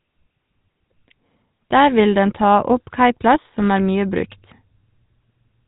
Der ville den ta opp kaiplass som er mye brukt.